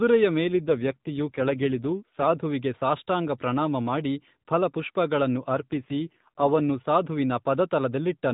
ಕುದುರೆಯ ಮೇಲಿದ್ದ ವ್ಯಕ್ತಿಯು ಕೆಳಗಿಳಿದು ಸಾಧುವಿಗೆ ಸಾಷ್ಟಾಂಗ ಪ್ರಣಾಮ ಮಾಡಿ ಫಲಪುಷ್ಪಗಳನ್ನು ಅರ್ಪಿಸಿ ಅವನ್ನು ಸಾಧುವಿನ ಪದತಲದಲ್ಲಿಟ್ಟನು